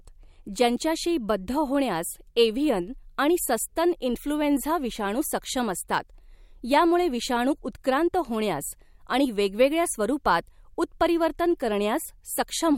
ज्यांच्याशी बद्ध होण्यास एव्हीयन आणि सस्तन इन्फ्लूएंझा विषाणू सक्षम असतात, यामुळे विषाणू उत्क्रांत होण्यास आणि वेगवेगळ्या स्वरूपात उत्परिवर्तन करण्यास सक्षम